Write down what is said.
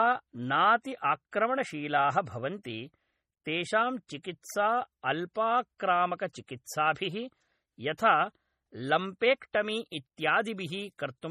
नाति आक्रमणशीलाः भवन्ति, तेषां चिकित्सा अल्पाक्रामकचिकित्साभिः, यथा लम्पेक्टमी इत्यादिभिः कर्तुं